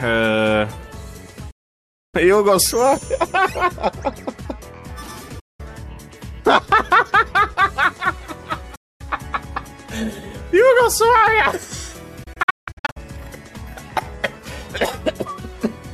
uh. Yugoslavia! Jugosławia!